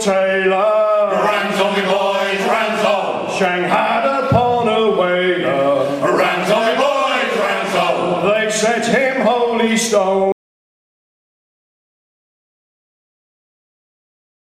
tailor. me boys, Ranzo. Shanghai. set him holy stone